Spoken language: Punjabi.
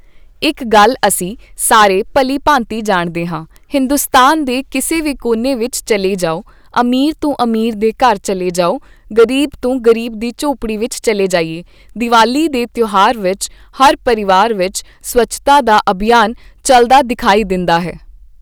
ਇੱਕ ਗੱਲ ਅਸੀਂ ਸਾਰੇ ਭਲੀਭਾਂਤ ਜਾਣਦੇ ਹਾਂ, ਹਿੰਦੁਸਤਾਨ ਦੇ ਕਿਸੇ ਵੀ ਕੋਨੇ ਵਿੱਚ ਚੱਲੇ ਜਾਓ, ਅਮੀਰ ਤੋਂ ਅਮੀਰ ਦੇ ਘਰ ਚੱਲੇ ਜਾਓ, ਗ਼ਰੀਬ ਤੋਂ ਗ਼ਰੀਬ ਦੀ ਝੌਂਪੜੀ ਵਿੱਚ ਚੱਲੇ ਜਾਈਏ, ਦੀਵਾਲੀ ਦੇ ਤਿਉਹਾਰ ਵਿੱਚ, ਹਰ ਪਰਿਵਾਰ ਵਿੱਚ ਸਵੱਛਤਾ ਦਾ ਅਭਿਆਨ ਚੱਲਦਾ ਦਿਖਾਈ ਦਿੰਦਾ ਹੈ।